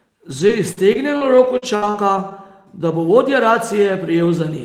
Z iztegnjeno roko čaka, da bo vodja racije prijel za